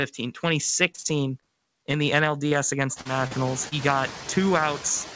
2016 in the NLDS against the Nationals he got two outs